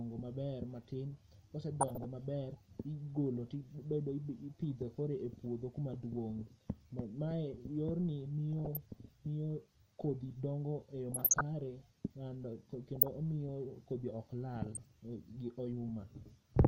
maber matin, kosedongo maber igolo ti ibedo ipidho koro e puodho kuma duong'. Mae yorni miyo kodhi dongo e yo makare kendo omiyo kodhi ok lal gi oyuma.